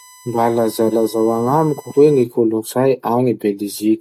Mba lazalazao agnamiko hoe ny kolotsay agny Beliziky?